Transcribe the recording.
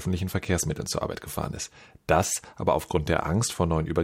öffentlichen Verkehrsmitteln zur Arbeit gefahren ist, das aber aufgrund der Angst vor neuen